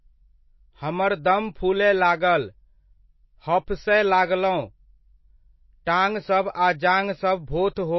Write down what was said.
हमर दम फूलय लागल, हफसय लागलहुँ, टाँगसभ आ जाँघसभ भोथ